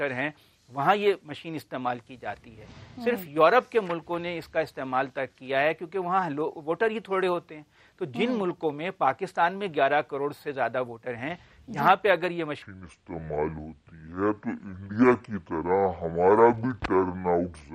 हैं वहाँ ये मशीन इस्तेमाल की जाती है हम्म। सिर्फ यूरोप के मुल्कों ने इसका इस्तेमाल तक किया है क्योंकि वहाँ वोटर ही थोड़े होते हैं तो जिन हम्म। मुल्कों में पाकिस्तान में 11 करोड़ से ज़्यादा वोटर हैं यहाँ पे अगर ये मशीन इस्तेमाल होती है तो इंडिया की तरह हमारा भी टर्न आउट